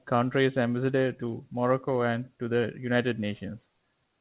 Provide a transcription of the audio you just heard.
country's ambassador to Morocco and to the United Nations.